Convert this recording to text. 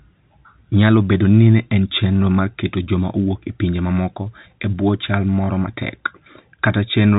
Nyalo bedo ni ne en chenro mar keto joma owuok e pinje mamoko e bwo chal moro matek, kata chenro